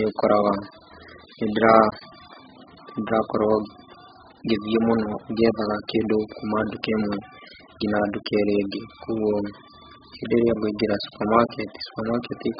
ũkoraga nĩndĩrakorwo ngĩthiĩ mũno ngĩethaga kĩndũ kuma nduka ĩmwe nginya nduka ĩrĩa ĩngĩ. Koguo hĩndĩ ĩrĩa ngũingĩra supermarket, supermarket,